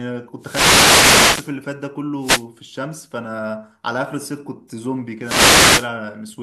كنت خدت السيزون بتاع الصيف اللي فات ده كله في الشمس فأنا على آخر الصيف كنت زومبي كده ماشي في الشارع مسود